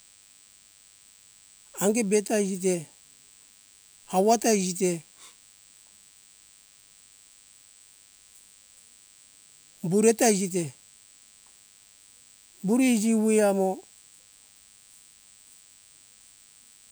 ange be ta iji te hau va ta iji te bure ta iji te, bure ta iji vuvoi amo